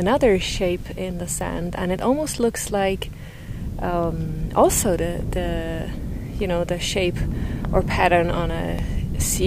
another shape in the sand, and it almost looks like um, also the the you know the shape or pattern on a zebra